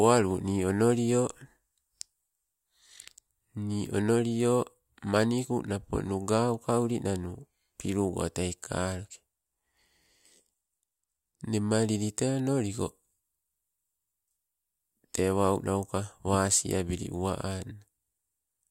poalu nii onolio. Nii onolio maniku nuga ukauli nanu. Pilugo tei kalake nemalili te onoliko, tee waunauka wasiabili uwa anna,